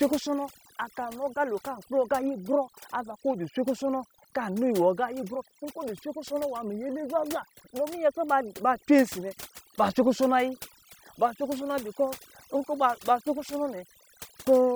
kusono a kan nɔ agalo kan kplɔ aga yibrɔ, ava kɔ̄ ɔ di swe kusono kan nɔ wɔ aga yibrɔ, nkɔ̄ di swe kusono nwǎ miyɛlɛ zwazwa, nɔ minyɛ kɔ̄ ba ba cwe si nɛ, ba swe kusono iyi, ba swe kusono because nkɔ̄ ba ba swe kusono nnɛ, kɔ̌